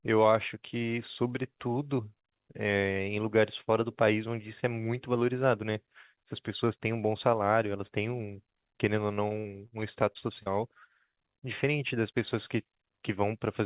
Eu acho que, sobretudo, eh, em lugares fora do país onde isso é muito valorizado, né? Essas pessoas têm um bom salário, elas têm um, querendo ou não, um status social diferente das pessoas que, que vão para fazer